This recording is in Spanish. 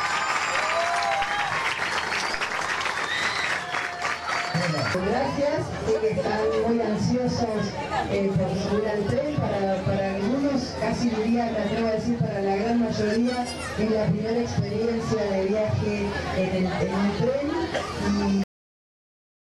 Gracias, que están muy ansiosos eh, por subir al tren para, para el casi diría, me atrevo a decir para la gran mayoría, es la primera experiencia de viaje en, el, tren y